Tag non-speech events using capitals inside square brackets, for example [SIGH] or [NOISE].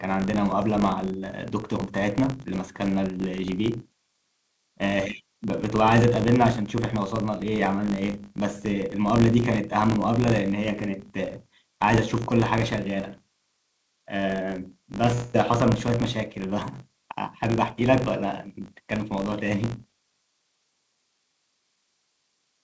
كان عندنا مقابلة مع الدكتور بتاعتنا اللي ماسكلنا الجي بي آه، ب- بتبقى عايزة تقابلنا عشان تشوف احنا وصلنا لايه عملنا ايه بس المقابلة دي كانت اهم مقابلة لان هي كانت آه، عايزة تشوف كل حاجة شغالة آه، بس حصل شوية مشاكل بقى [LAUGHS] حابب أحكي لك ولا نتكلم في موضوع تاني